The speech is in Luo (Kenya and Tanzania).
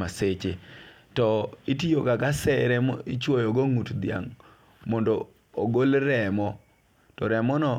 maseche, to itiyoga gi asere ichuoyogo ngu't dhiang' mondo ogol remo, to remono